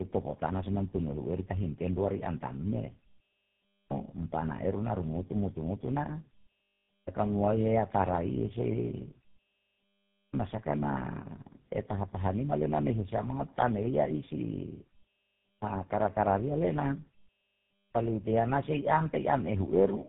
popotana sunam pun ehuweru tahin tenduari an tam me, mo um panaeru na rumutu mutu mutu na, sakanuai yeya taraiye sehe, na saka na etaha tahanima le na nihi samata neiya isi na kara kara liya le na, kalu ikeyana sei an ke an ehu eru?